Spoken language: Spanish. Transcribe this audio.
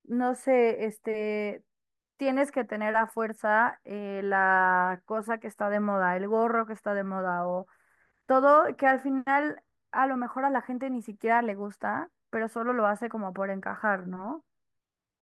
No sé, este, tienes que tener a fuerza eh, la cosa que está de moda, el gorro que está de moda o todo que al final a lo mejor a la gente ni siquiera le gusta, pero solo lo hace como por encajar, ¿no?